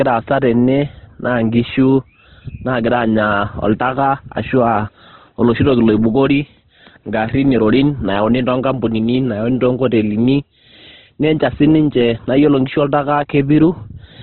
nagira aasa tene naa nkishu nagira aanya oltaka ashua oloshi toki loibukori ingarrin irorin nayauni tonkampunini nayauni tonkotelini nencha siniche nayiolo inkishu oltaka kepiru